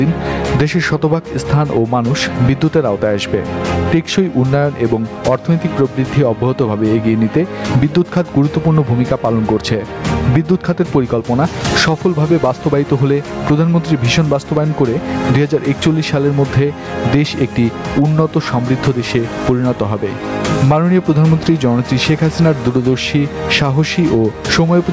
দেশের শতভাগ স্থান ও মানুষ বিদ্যুতের আওতায় আসবে টেকসই উন্নয়ন এবং অর্থনৈতিক প্রবৃদ্ধি অব্যাহতভাবে এগিয়ে নিতে বিদ্যুৎ খাত গুরুত্বপূর্ণ ভূমিকা পালন করছে বিদ্যুৎ খাতের পরিকল্পনা সফলভাবে বাস্তবায়িত হলে প্রধানমন্ত্রী ভীষণ বাস্তবায়ন করে দুই সালের মধ্যে দেশ একটি উন্নত সমৃদ্ধ দেশে পরিণত হবে মাননীয় প্রধানমন্ত্রী জননেত্রী শেখ হাসিনার দূরদর্শী সাহসী ও সময়োপযোগী